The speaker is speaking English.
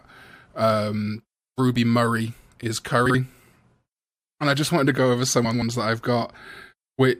Um, Ruby Murray is curry. And I just wanted to go over some ones that I've got,